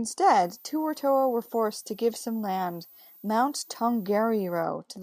Instead Tuwharetoa were forced to give some land -Mount Tongariro to